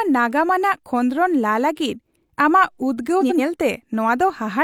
ᱱᱟᱜᱟᱢ ᱟᱱᱟᱜ ᱠᱷᱚᱸᱫᱨᱚᱱ ᱞᱟ ᱞᱟᱹᱜᱤᱫ ᱟᱢᱟᱜ ᱩᱫᱜᱟᱹᱣ ᱧᱮᱞᱛᱮ ᱱᱚᱣᱟ ᱫᱚ ᱦᱟᱦᱟᱲᱟ